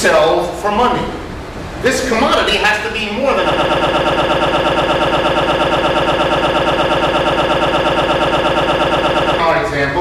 sells for money. This commodity has to be more than our example,